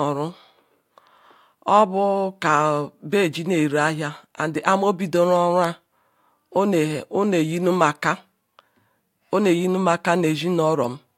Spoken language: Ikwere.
oru obu kah beh jine-ere ahia amd arm obidoro oru-ah oneh oneh yinu makah oneh yinu makah ni ezino-orom